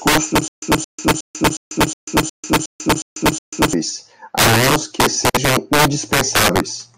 custos elegíveis, a menos que sejam indispensáveis.